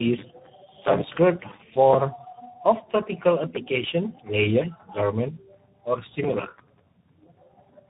is Sanskrit for "of practical application - layer - garment" or similar.